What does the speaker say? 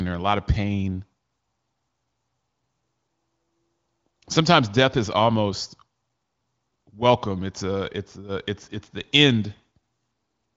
and they're in a lot of pain. Sometimes death is almost welcome. It's a it's a, it's it's the end